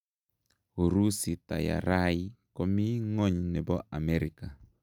Urusi tayarai komii ngo'ny nepo amerika.